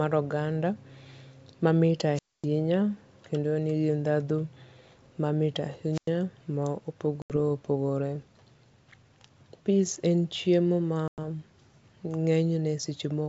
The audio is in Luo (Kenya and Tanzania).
mar oganda mamit ahinya kendo en gi ndhandhu mamit ahinya maopogoreopogore peas en chiemo mangenyne seche